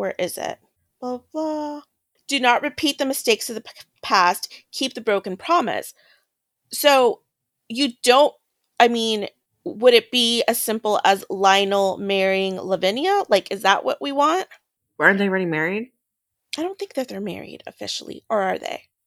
where is it? Blah blah. Do not repeat the mistakes of the p- past. Keep the broken promise. So you don't I mean, would it be as simple as Lionel marrying Lavinia? Like is that what we want? Weren't they already married? I don't think that they're married officially, or are they?